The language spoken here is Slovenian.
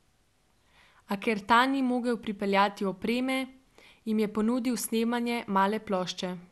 A ker ta ni mogel pripeljati opreme, jim je ponudil snemanje male plošče.